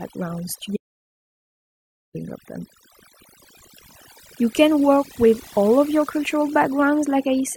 backgrounds to of them. You can work with all of your cultural backgrounds, like I